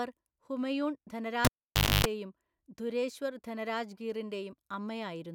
ഹുമയൂൺ ധനരാജ് ഗീറിന്റെയും ധുരേശ്വര്‍ ധനരാജ് ഗീറിന്റെയും അമ്മയായിരുന്നു.